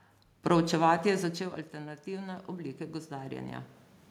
Proučevati je začel alternativne oblike gozdarjenja.